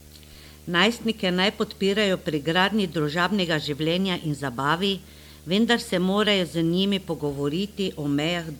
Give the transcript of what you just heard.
Najstnike naj podpirajo pri gradnji družabnega življenja in zabavi, vendar se morajo z njimi pogovoriti o mejah